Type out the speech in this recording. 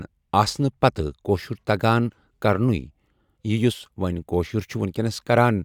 آسنہٕ پتہٕ کٔاشُر تگان کرنُے یہِ یُس وۄنۍ کٔاشُر چھ ونکٮ۪نس کران